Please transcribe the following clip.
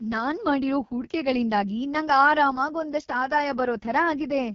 ನಾನ್‌ ಮಾಡಿರೋ ಹೂಡ್ಕೆಗಳಿಂದಾಗಿ ನಂಗ್‌ ಆರಾಮಾಗ್‌ ಒಂದಷ್ಟ್ ಆದಾಯ ಬರೋ ಥರ ಆಗಿದೆ.